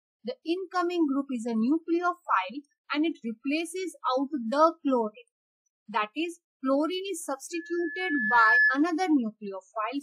the incoming group is a nucleophile and it replaces out the chlorine. That is chlorine is substituted by another nucleophile.